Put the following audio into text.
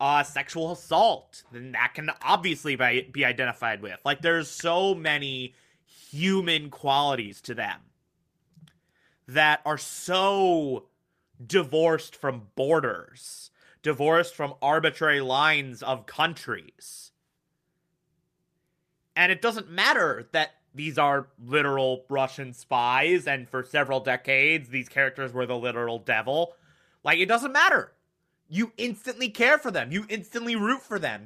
uh, sexual assault, then that can obviously be, be identified with. Like, there's so many human qualities to them that are so divorced from borders divorced from arbitrary lines of countries. And it doesn't matter that these are literal Russian spies, and for several decades, these characters were the literal devil. Like, it doesn't matter. You instantly care for them. You instantly root for them.